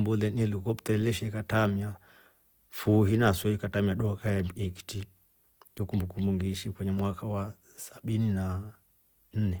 ngikumbuke helikopta ilesha ikatamya kifuhii na swe ikatamia dooka ya mti yo kumbukumbu ngiishi mwaka elfu moja na sabini na nne.